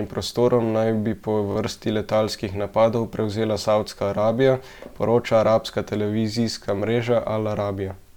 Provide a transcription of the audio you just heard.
prostorom naj bi po vrsti letalskih napadov prevzela Savdska Arabija, poroča arabska televizijska mreža Al Arabija.